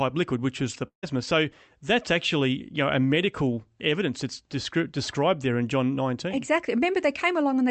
liquid, which is the plasma. So that's actually you know a medical evidence that's descri- described there in John 19. Exactly. Remember, they came along and they